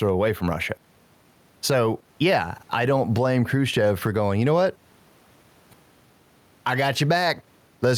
throw away from Russia. So, yeah, I don't blame Khrushchev for going, you know what? I got you back. Let's